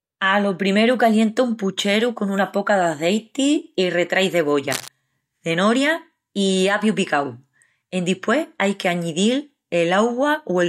Alo primeru calienta un pucheru con una poca d'azeiti i retrai cebolla, cenoria i apiu picaus. Endispués ai que añidil el augua o el